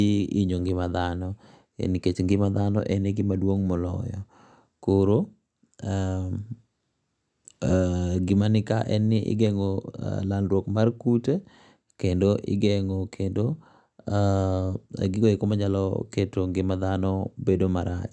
inyo ngima dhano nikech ngima dhano en gi maduong' moloyo koro gi ma ni ka en ni igeng'o landruok mar kute kendo igeng'o kendo gigo eko ma nyalo keto ngima dhano bedo ma rach.